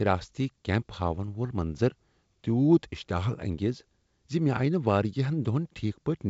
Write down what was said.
حراستی camp ہاون وول منظر تیوٗت اشتعال انگیز ز مےٚ آیہ نہٕ واریاہن دۄہن ٹھیٖک پٲٹھۍ